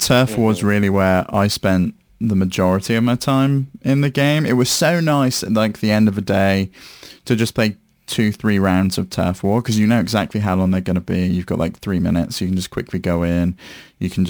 turf war is mm-hmm. really where I spent the majority of my time in the game. It was so nice at like the end of the day to just play two, three rounds of turf war because you know exactly how long they're going to be. You've got like three minutes. You can just quickly go in. You can